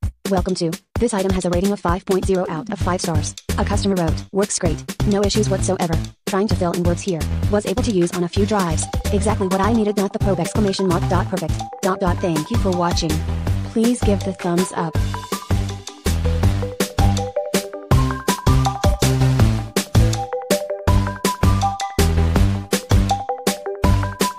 Welcome to. This item has a rating of 5.0 out of 5 stars. A customer wrote, works great. No issues whatsoever. Trying to fill in words here. Was able to use on a few drives. Exactly what I needed. The probe exclamation mark. dot Perfect. Dot dot thank you for watching. Please give the thumbs up.